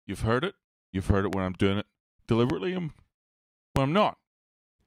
You've heard it. You've heard it when I'm doing it deliberately and when I'm not.